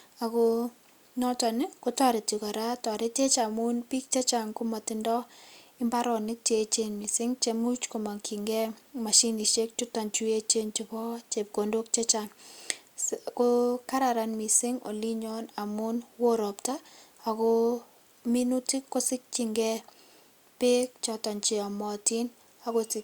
ago notoon ii kotaretii kora tareteech amuun biik che chaang komayindaa mbaronik che eecheen missing cheimuuch kamakyingei mashinisheek chutoon chu eecheen chubo chepkondook che chaang, kararan missing en olinyoon amuun wooh roptaa ago minutik kosikyigei beek chotoon che amatiin